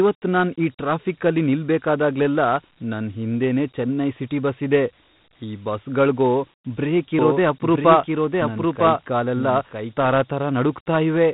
ಇವತ್ ನಾನ್ ಈ ಟ್ರಾಫಿಕ್ಕಲ್ಲಿ ನಿಲ್ಬೇಕಾದಾಗ್ಲೆಲ್ಲ ನನ್ ಹಿಂದೆನೇ ಚೆನ್ನೈ ಸಿಟಿ ಬಸ್ ಇದೆ, ಈ ಬಸ್ಗಳ್ಗೋ ಬ್ರೇಕ್ ಇರೋದೇ ಅಪ್ರೂಪ.. ನನ್ ಕೈಕಾಲೆಲ್ಲ ತರತರ ನಡುಗ್ತಾ ಇವೆ.